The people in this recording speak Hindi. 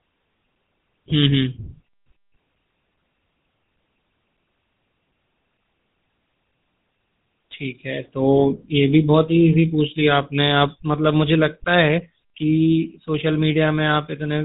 हम्म हम्म ठीक है तो ये भी बहुत ही इजी पूछ लिया आपने आप मतलब मुझे लगता है कि सोशल मीडिया में आप इतने